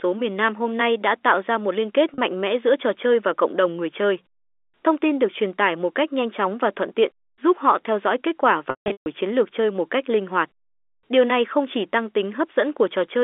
số miền Nam hôm nay đã tạo ra một liên kết mạnh mẽ giữa trò chơi và cộng đồng người chơi. Thông tin được truyền tải một cách nhanh chóng và thuận tiện, giúp họ theo dõi kết quả và thay đổi chiến lược chơi một cách linh hoạt. Điều này không chỉ tăng tính hấp dẫn của trò chơi